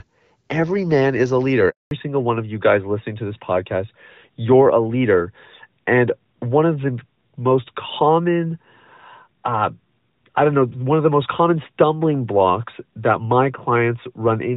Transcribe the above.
every man is a leader single one of you guys listening to this podcast you're a leader and one of the most common uh I don't know, one of the most common stumbling blocks that my clients run